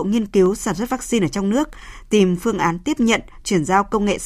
nghiên cứu sản xuất vaccine ở trong nước, tìm phương án tiếp nhận, chuyển giao công nghệ